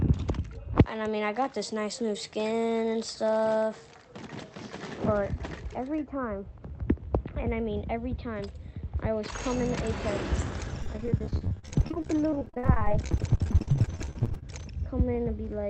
And I mean, I got this nice new skin and stuff, but every time, and I mean every time, I always come in Apex, I hear this stupid little guy come in and be like,